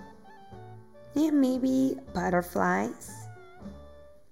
Yeah, maybe butterflies,